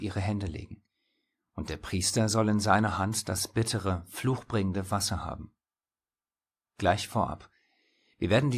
ihre Hände legen. Und der Priester soll in seiner Hand das bittere, fluchbringende Wasser haben. Gleich vorab. Wir werden